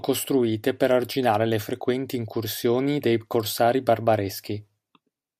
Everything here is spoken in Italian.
costruite per arginare le frequenti incursioni dei corsari barbareschi.